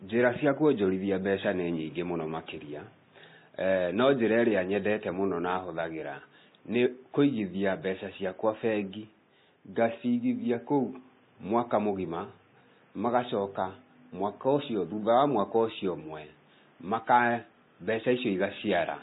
Njĩra cia kwonjorithia mbeca nĩ nyingĩ mũno makĩria, no njĩra ĩrĩa nyendete mũno na hũthagĩra nĩ kũigithia mbeca ciakwa bengi, ngacigithia kũu mwaka mũgima, magacoka mwaka ũcio, thutha wa mwaka ũcio ũmwe, makahe, mbeca icio igaciara,